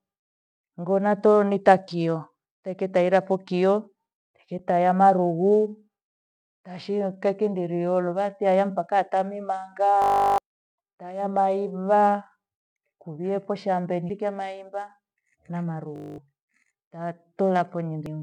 ngo nato nitakio toketaira pho kio keta ya marughu tashinkhe kindiriolo vathia aya mpaka ata mimanga tayamaiva kuwio koshambe ni kya maemba namarughu. Taa tola konyienge